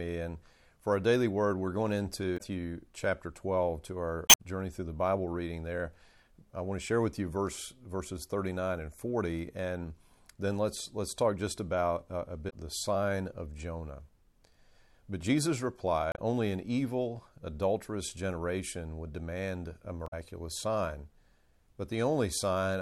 me. And for our Daily Word, we're going into Matthew chapter 12 to our, journey through the Bible reading there. I want to share with you verse, verses 39 and 40, and then let's, let's talk just about uh, a bit the sign of Jonah. But Jesus replied, Only an evil, adulterous generation would demand a miraculous sign but the only sign